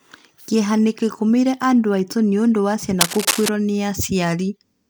Kĩeha nĩ kĩgũmĩire andũ aitũ nĩundũ wa ciana gũkuĩrwo nĩ aciari